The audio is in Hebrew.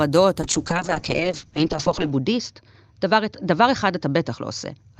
החרדות, התשוקה והכאב? האם תהפוך לבודהיסט? דבר, דבר אחד אתה בטח לא עושה.